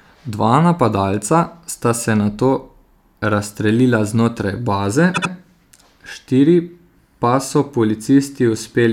Dva napadalca sta se nato razstrelila znotraj baze, štiri pa so policisti uspeli